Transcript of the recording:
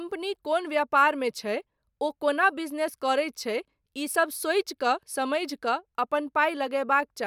company कोन व्यापारमे छै, ओ कोना बिजनेस करैत छै, ईसब सोचि कऽ समझि कऽ अपन पाइ लगयबाक